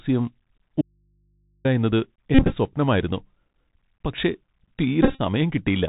കാണുകയെന്നത് എന്റെ സ്വപ്നമായിരുന്നു, പക്ഷേ തീരെ സമയം കിട്ടീല്ല.